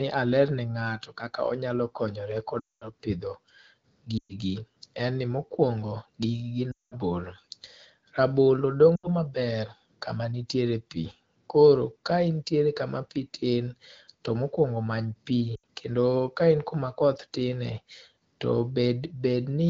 ni aler ne ngáto kaka onyalo konyore ka pidho gigi. En ni mokwongo, gigi gin rabolo. Rabolo dongo maber kama nitiere pi, koro ka intiere kama pi tin, to mokwongo many pi. Kendo ka in koma koth tine, to bed, bed ni